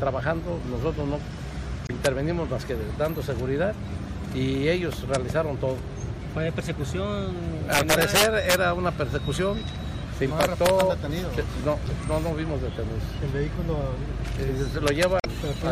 trabajando. Nosotros no intervenimos más que dando seguridad y ellos realizaron todo. ¿Fue persecución? Al parecer era una persecución. Se impactó. ¿No No, no, vimos detenidos. ¿El vehículo? Eh, lo llevan,